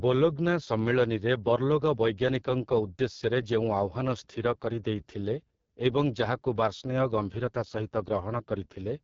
Bologna ସମ୍ମିଳନୀରେ ବର୍ଲୋଗ ବୈଜ୍ଞାନିକଙ୍କ ଉଦ୍ଦେଶ୍ୟରେ ଯେଉଁ ଆହ୍ଵାନ ସ୍ଥିର କରିଦେଇଥିଲେ, ଏବଂ ଯାହାକୁ ବାର୍ଷ୍ଣେୟ ଗମ୍ଭୀରତା ସହିତ ଗ୍ରହଣ କରିଥିଲେ,